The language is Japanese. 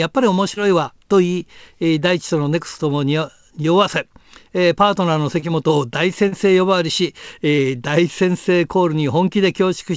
「やっぱり面白いわ」と言い、えー、大地とのネクストもにおわせえー、パートナーの関本を大先生呼ばわりし、えー、大先生コールに本気で恐縮し